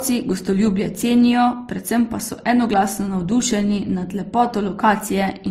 gostoljubje cenijo, predvsem pa so enoglasno navdušeni nad lepoto lokacije